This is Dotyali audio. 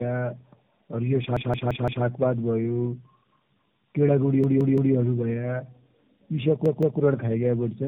हरियो सागपात भयो, गेडागुडी भया इसा कुरा खाइबटी चाइ